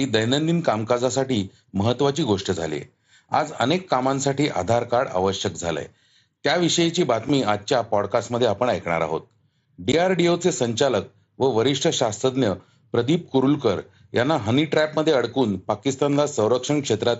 ही दैनंदिन कामकाजासाठी महत्त्वाची गोष्ट झाली आहे आज अनेक कामांसाठी आधार कार्ड आवश्यक झालंय त्याविषयीची बातमी आजच्या पॉडकास्टमध्ये आपण ऐकणार आहोत डी आर डी संचालक व वरिष्ठ शास्त्रज्ञ प्रदीप कुरुलकर यांना हनी ट्रॅपमध्ये अडकून पाकिस्तानला संरक्षण क्षेत्रातील